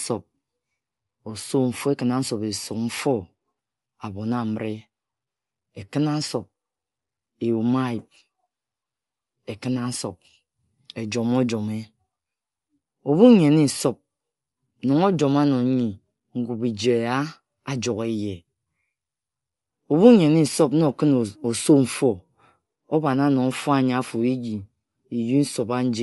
nsop nsop osu nfo aekira nsop ezug nfo abhon amire. Ekina nsop ejoma-ojome. Ebhu nyeni-nSOP, nong ojoma ano nyi, ngubiji eyah ajog eyeh. Ebhu nyen nsop na okine osu mfo, obhana and mfo anyia-fo oyighi, eyu nsop aji